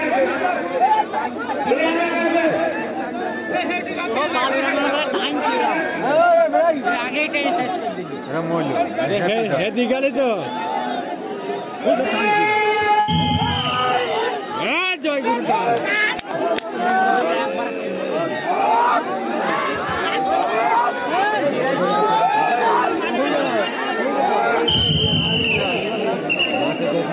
হেদি গেলে তো হ্যাঁ, জয় গুরুদাস